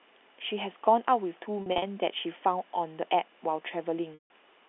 she has gone out with two men that she found on the app while travelling